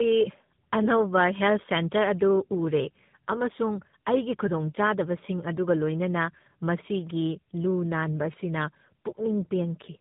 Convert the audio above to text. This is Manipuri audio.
ꯑꯩ ꯑꯅꯧꯕ ꯍꯦꯜꯊ ꯁꯦꯟꯇꯔ ꯑꯗꯨ ꯎꯔꯦ ꯑꯃꯁꯨꯡ ꯃꯁꯤꯒꯤ ꯈꯨꯗꯣꯡꯆꯥꯕꯁꯤꯡ ꯑꯗꯨꯒ ꯂꯣꯏꯅꯅ ꯃꯁꯤꯒꯤ ꯂꯨ ꯅꯥꯟꯕ ꯑꯁꯤꯅ ꯄꯨꯛꯅꯤꯡ ꯄꯦꯟꯈꯤ꯫